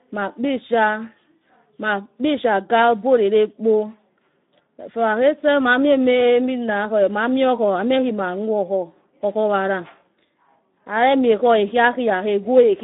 akpisha. makpishaga obororokpo. efe ohahe tse. mamismana. minakue mamio. okho. amue, kwuima, muo, okhowala, aremia okuho, kue khakwa kho egwe who